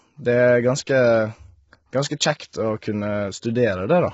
Det er ganske ganske kjekt å kunne studere det, da.